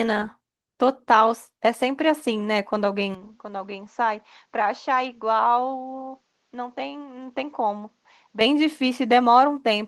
Total. É sempre assim, né? Quando alguém, quando alguém sai, para achar igual, não tem, não tem como. Bem difícil, demora um tempo.